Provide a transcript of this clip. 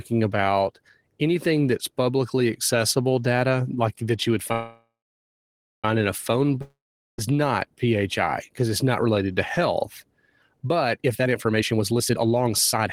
about anything that's publicly accessible data, like that you would find in a phone is not PHI because it's not related to health. But if that information was listed alongside